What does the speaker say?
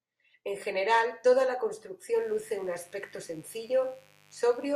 En general toda la construcción luce un aspecto sencillo, sobrio